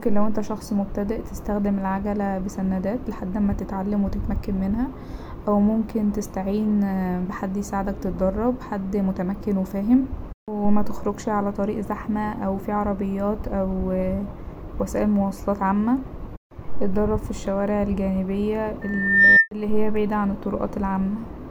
ممكن لو انت شخص مبتدئ تستخدم العجلة بسندات لحد ماتتعلم وتتمكن منها أو ممكن تستعين بحد يساعدك تدرب حد متمكن وفاهم ومتخرجش على طريق زحمه أو فيه عربيات أو وسائل مواصلات عامة اتدرب في الشوارع الجانبية ال- اللي هي بعيدة عن الطرقات العامة.